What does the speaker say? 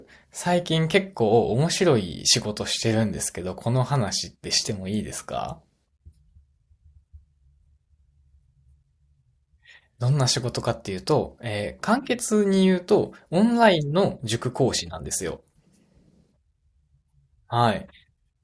最近結構面白い仕事してるんですけど、この話ってしてもいいですかどんな仕事かっていうと、えー簡潔に言うと、オンラインの塾講師なんですよ。はい。